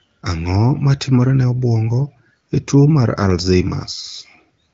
Ang'o matimore ne obuongo e tuo mar 'Alzheimers'?